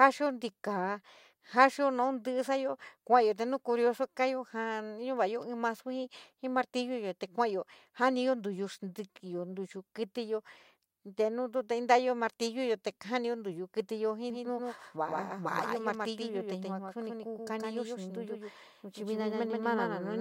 jaxío ntikaa jaxío naun ti sa salayo kuayo te no kurioso kayó navayó. En mesa sí martilliyo te kuayo samiyo nítuyo xintikiyo, nítuyo xintiyo moté tintayo martilliyo samiyo túyo kíntiyo jí. Martilliyo tarío te yuas saní ku kaníyo xintiyo chí. Axío naní